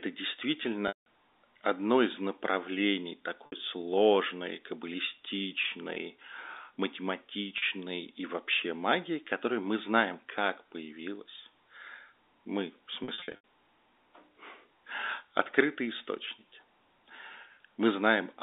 Это действительно одно из направлений такой сложной, каббалистичной, математичной и вообще магии, которой мы знаем, как появилась. Мы, в смысле, открытые источники. Мы знаем